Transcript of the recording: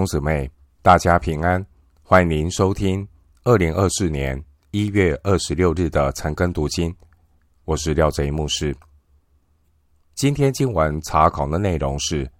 兄姊妹，大家平安！欢迎您收听二零二四年一月二十六日的晨更读经，我是廖贼一牧师。今天今晚查考的内容是《